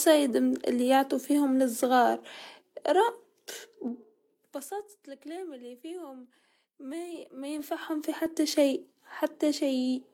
القصائد ليعطو فيهم للصغار، راه بساطة الكلام لفيهم ما هي ما ينفعهم في حتى شيء حتى شيء